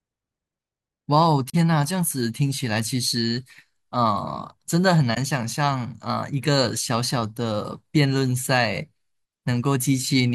哇哦，天呐，这样子听起来其实，呃，真的很难想象，呃，一个小小的辩论赛能够激起